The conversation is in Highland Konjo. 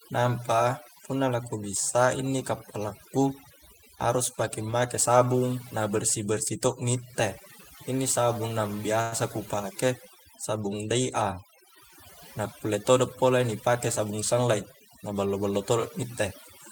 Nampa punna la ku bissa inni kappala ku harus pa ki make sabung na bersih-bersih to' ni itte inni sabung nambiasa ku pake sabung daia na kulle todo' pole ni pake sabung sanglait na ballo-ballo todo ni itte